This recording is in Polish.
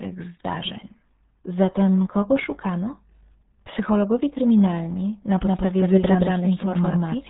zdarzeń. Zatem kogo szukano? Psychologowie kryminalni, na podstawie zebranych informacji,